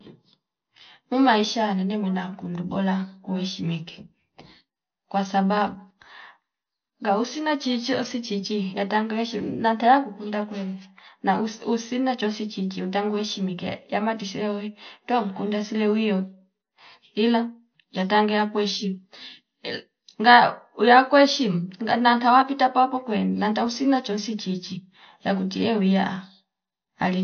Umaisha yanene mwina kundu bola kuishimike kwasababu ngausina chicho usi chichi yatanga weshi nantaya kukwinda kwene na us- usina chonsi chichiki unda ngweshimkiya yamatashi weuyi toa mkunda sile wiyo ila lantagela kuishi nga uya kueshimu nga nantawa kwita papo kweni nanta usina chonsi chichi yakutie wewiya